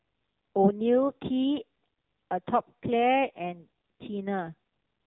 IoniL T Atopiclair and Tena